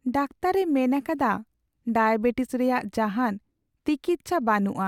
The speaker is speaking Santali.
ᱫᱟᱠᱛᱟᱨᱼᱮ ᱢᱮᱱ ᱟᱠᱟᱫᱟ ᱰᱟᱭᱟᱵᱮᱴᱤᱥ ᱨᱮᱭᱟᱜ ᱡᱟᱦᱟᱱ ᱴᱤᱠᱤᱪᱪᱷᱟ ᱵᱟᱹᱱᱩᱜᱼᱟ